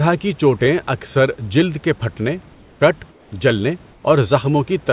طرح کی چوٹیں اکثر جلد کے پھٹنے، کٹ، جلنے اور زخموں کی